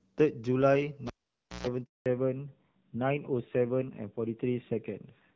third July seventy seven nine O seven and forty three second